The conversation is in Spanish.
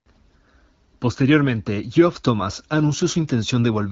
Posteriormente, Geoff Thomas anunció su intención de volver